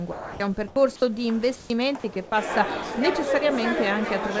all'avanguardia, un percorso di investimenti che passa necessariamente anche attraverso